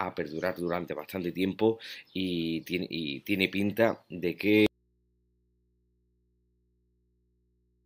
a perdurar durante bastante tiempo y tiene pinta de que